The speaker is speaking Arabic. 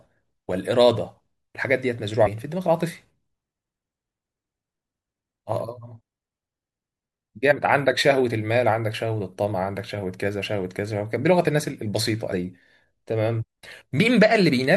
والإرادة الحاجات ديت مزروعة فين في الدماغ العاطفي اه آه. آه. جامد عندك شهوة المال عندك شهوة الطمع عندك شهوة كذا شهوة كذا شهوة كذا بلغة الناس البسيطة العادية تمام مين بقى اللي